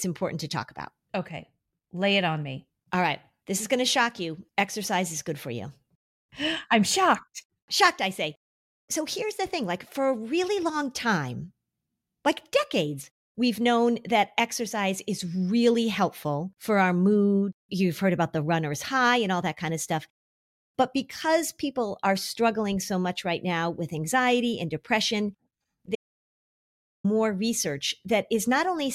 important to talk about. Okay. Lay it on me. All right. This is going to shock you. Exercise is good for you. I'm shocked. Shocked, I say. So here's the thing like, for a really long time, like decades, we've known that exercise is really helpful for our mood. You've heard about the runner's high and all that kind of stuff. But because people are struggling so much right now with anxiety and depression, they've more research that is not only